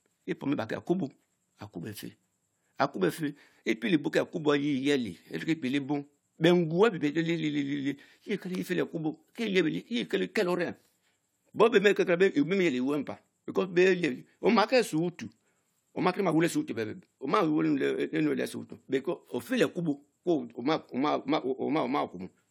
epom ebarki akubo akubo efen, epie lebo kie akubo ayie-lieli, erickipielebo, nwun bich belie lie lie lich, yich kelo yeh eh file akubo kie liebene yeokelo en kelo orem, bom ebe beme bell mis Yelie leewun mmpan because bee lie belich omake a shuwuty oma ke oma wun lee Thuewuty ebebe because ofile akubo ko oma oku-mu-